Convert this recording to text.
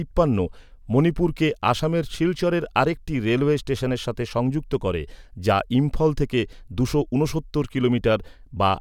তিপ্পান্ন মণিপুরকে আসামের শিলচরের আরেকটি রেলওয়ে স্টেশনের সাথে সংযুক্ত করে, যা ইম্ফল থেকে দুশো ঊনসত্তর কিলোমিটার বা